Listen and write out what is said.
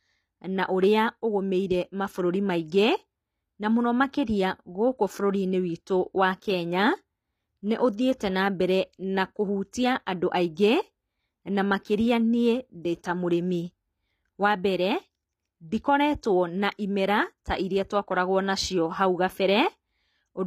na ũrĩa ũgũmĩire ma bũrũri maingĩ na mũno makĩria gũkũ bũrũri-inĩ witũ wa Kenya nĩ ũthiĩte na mbere na kũhutia andũ aingĩ na makĩria niĩ ndĩta mũrĩmi. Wa mbere ndikoretwo na imera ta irĩa twakoragwo nacio hau gabere ũndũ